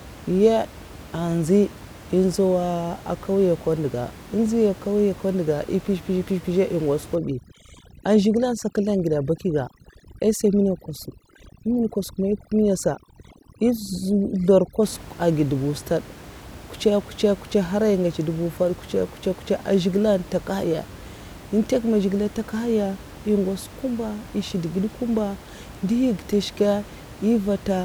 Nyè an ntsi èh nzau a kauyè konduga èh nziga a kauyè konduga èh mpèzh mpèzh èh ngwots'skwa bi a zhigilè sa ngèzlan gèd a baki ga ai sa muna kwasuk' ehn mwun kwasuk man ehn mwuna sa aged dubu stad kwucha kwucha'harè an ngece dubu fad'kwucha kwucha'a zhigilè an ntaka nhayè èhn ntek man zhigile takahya eh ngwots kumba èh shedged kumba ndihi ga nte shka nyi vata